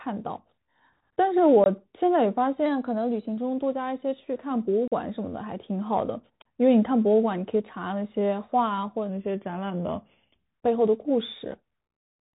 看到。但是我现在也发现，可能旅行中多加一些去看博物馆什么的还挺好的，因为你看博物馆，你可以查那些画啊或者那些展览的背后的故事。